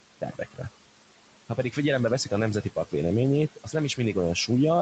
tervekre. Ha pedig figyelembe veszik a Nemzeti Park véleményét, az nem is mindig olyan súlyjal,